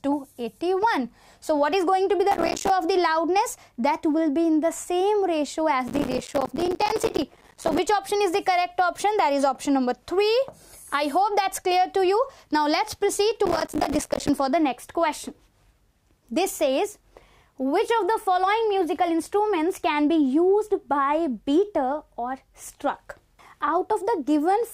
to 81. So what is going to be the ratio of the loudness? That will be in the same ratio as the ratio of the intensity. So which option is the correct option? That is option number 3. I hope that's clear to you. Now let's proceed towards the discussion for the next question. This says, which of the following musical instruments can be used by beater or struck? Out of the given